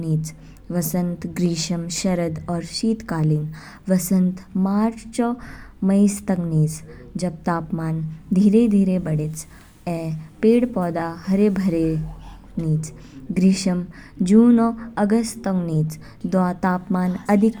निच। वसंत, ग्रीष्म, शरद, और शीतकालीन, वसंत मार्च ओ मई स तंग निच। जब तापमान धीरे धीरे बढ़ेच ऐ पेड़ पौधे हरेभरे निच। ग्रीष्म जून ओ अगस्त स तंग निच, दवा तापमान अधिक